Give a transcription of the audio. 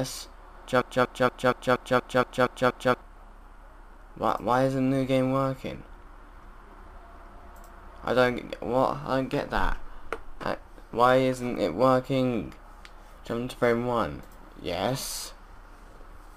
Jump What? Why isn't new game working? I don't what I don't get that. I, why isn't it working? Jump to frame one. Yes.